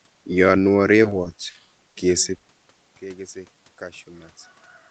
Yon woo rewot kesib kekese cashew nuts.